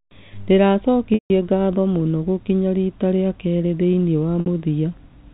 Ndĩracokirie ngatho mũno gũkinya rita rĩa kerĩ thĩinĩ wa mũthia .